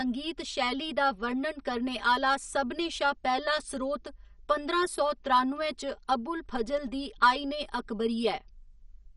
संगीत शैली दा वर्णन करने आह्‌‌‌ला सभनें शा पैह्‌‌ला स्रोत पंदरां सौ त्रानुए च अबुल फजल दी आइन ए अकबरी ऐ।